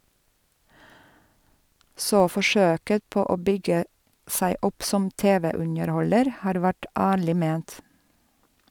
Så forsøket på å bygge seg opp som TV-underholder har vært ærlig ment.